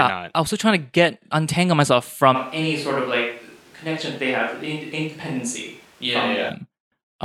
I was also trying to get untangle myself from any sort of like connection that they have, any, any yeah, from yeah. them.